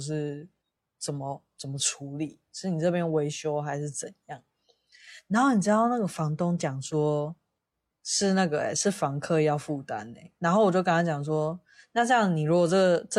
是怎么怎么处理？是你这边维修还是怎样？”然后你知道那个房东讲说：“是那个哎，是房客要负担哎。”然后我就跟他讲说：“那这样你如果这这